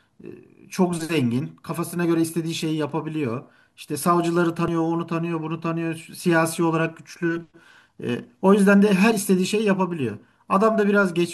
çok zengin. Kafasına göre istediği şeyi yapabiliyor. İşte savcıları tanıyor, onu tanıyor, bunu tanıyor. Siyasi olarak güçlü. E, o yüzden de her istediği şeyi yapabiliyor. Adam da biraz